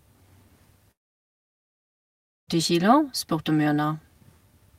åtti kilo, spurte Myrna.